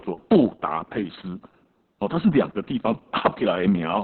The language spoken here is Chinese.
做布达佩斯。哦，它是两个地方合起来的苗。